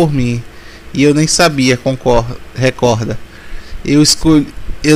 mim, e eu nem sabia, concorda, recorda. Eu, escolhi, eu